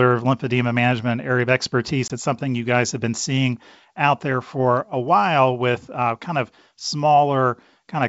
of lymphedema management area of expertise, it's something you guys have been seeing out there for a while with uh, kind of smaller kind